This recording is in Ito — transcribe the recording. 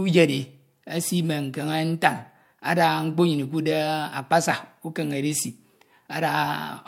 e esi mme nken̄e ntan, ada mkpo nnyin ikuudde akpasa uken edesi, ada